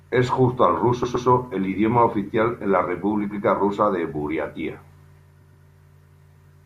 Es, junto al ruso, el idioma oficial en la república rusa de Buriatia.